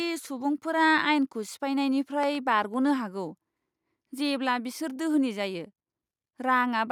सुबुंफोरा आइनखौ सिफायनायनिफ्राय बारग'नो हागौ, जेब्ला बिसोर दोहोनि जायो। राङा